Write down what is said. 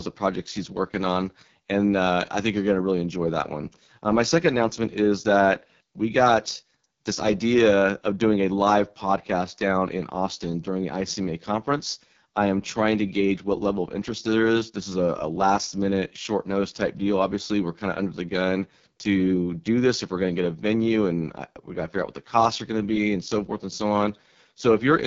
as the projects he's working on, and uh, I think you're going to really enjoy that one. Uh, my second announcement is that we got this idea of doing a live podcast down in Austin during the ICMA conference. I am trying to gauge what level of interest there is. This is a, a last minute, short notice type deal. Obviously, we're kind of under the gun to do this if we're going to get a venue and I, uh, we got to figure out what the costs are going to be and so forth and so on. So, if you're